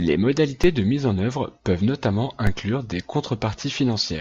Les modalités de mise en œuvre peuvent notamment inclure des contreparties financières.